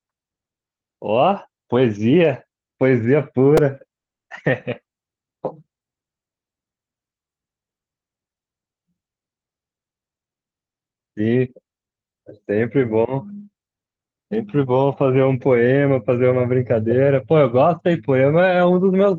Ó, poesia, poesia pura. Sim, é sempre bom, sempre bom fazer um poema, fazer uma brincadeira. Pô, eu gosto, hein? Poema é um dos meus